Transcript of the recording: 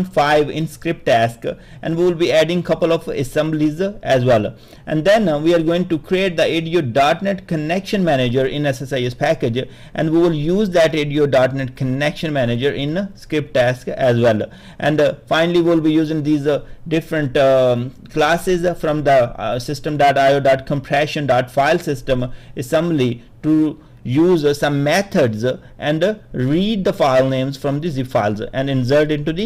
4.5 in script task and we will be adding couple of assemblies as well. And then uh, we are going to create the ADO.NET Connection Manager in SSIS package and we will use that ADO.NET Connection Manager in script task as well. And uh, finally, we will be using these uh, different um, classes from the uh, system.io.compression.file system assembly to use some methods and read the file names from the zip files and insert into the